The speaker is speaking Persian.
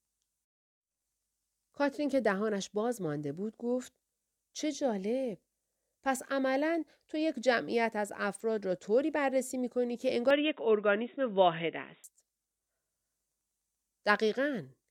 کاترین که دهانش باز مانده بود گفت چه جالب پس عملا تو یک جمعیت از افراد را طوری بررسی می کنی که انگار یک ارگانیسم واحد است. دقیقا